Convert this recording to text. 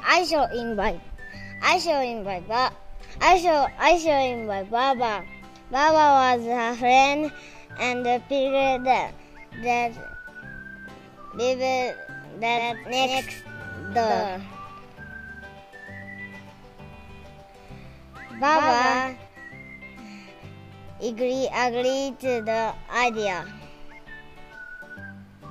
I shall invite I shall invite but I show I show him my Baba. Baba was a friend and a period that that people that next door. Baba agree agreed to the idea.